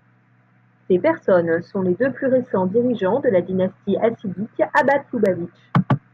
Ces personnes sont les deux plus récents dirigeants de la dynastie hassidique Habad-Loubavitch.